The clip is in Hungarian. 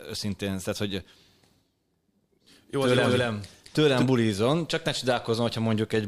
szintén, tehát hogy Jó, tőlem, azért tőlem bulizon, csak ne csodálkozom, hogyha mondjuk egy